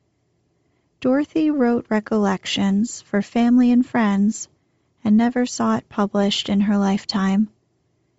Dorothy wrote recollections for family and friends and never saw it published in her lifetime.